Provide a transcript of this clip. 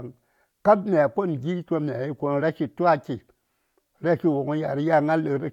kab myayi kon gi ɗi toh mya kon nə gya rashi taki rashi wuŋ ya:r yan a lə:r